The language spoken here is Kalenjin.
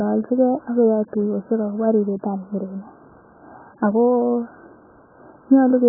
kengolojikee ak keyai tuyoshek akobo ribetab inchirenik, ako nyolu